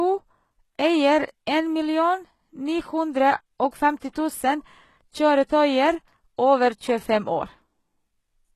eier 1 950 000 kjøretøyer over 25 år.